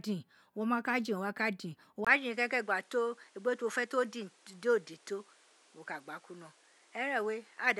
din, wo wa jighirin kẹkẹ gba to egbe ti wo fẹ di o din to wo ka gba kuri in ọrọn erẹn we a